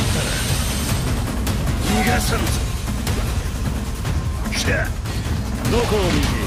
逃がさんぞきた。どこを見ている